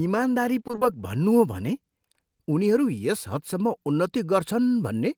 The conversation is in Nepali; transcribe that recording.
इमानदारीपूर्वक भन्नु हो भने उनीहरू यस हदसम्म उन्नति गर्छन् भन्ने